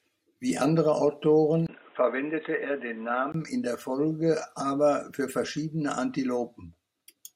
Wie andere Autoren verwendete er den Namen in der Folge aber für verschiedene Antilopen.